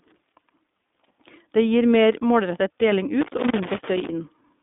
Det gir mer målrettet deling ut, og mindre støy inn.